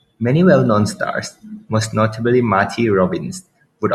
Many well-known stars, most notably Marty Robbins, would